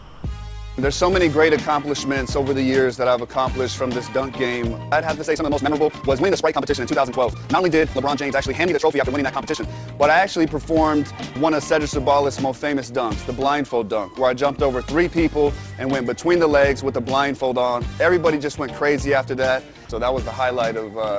There's so many great accomplishments over the years that I've accomplished from this dunk game. I'd have to say some of the most memorable was winning the Sprite competition in 2012. Not only did LeBron James actually hand me the trophy after winning that competition, but I actually performed one of Cedric Ceballos' most famous dunks, the blindfold dunk, where I jumped over three people and went between the legs with the blindfold on. Everybody just went crazy after that. So that was the highlight of uh,